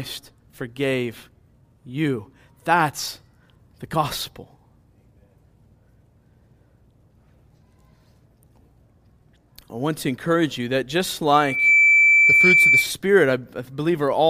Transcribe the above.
forgave you. That's the gospel. I want to encourage you that just like the fruits of the Spirit, I, I believe, are all